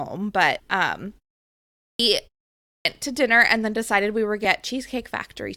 home. But um, we went to dinner and then decided we were going get Cheesecake Factory